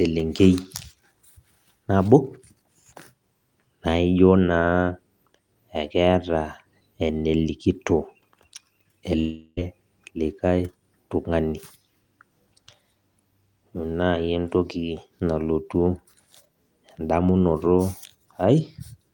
eselenkei nabo, naijo naa ekeeta enelikito likae tung'ani. Ore nai entoki nalotu edamunoto ai,